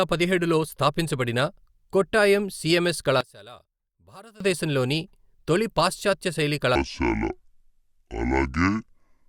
పదిహేడులో స్థాపించబడిన కొట్టాయం సిఎంఎస్ కళాశాల, భారతదేశంలోని తొలి పాశ్చాత్య శైలి కళాశాల అలాగే